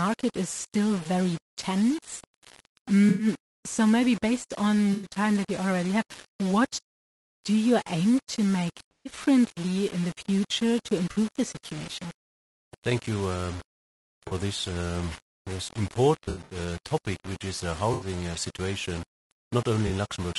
market is still very tense. Mm, so, maybe based on time that you already have, what do you aim to make differently in the future to improve the situation? Thank you um, for this um, important uh, topic, which is the housing uh, situation, not only in Luxembourg